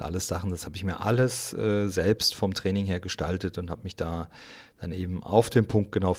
alles Sachen, das habe ich mir alles äh, selbst vom Training her gestaltet und habe mich da dann eben auf den Punkt genau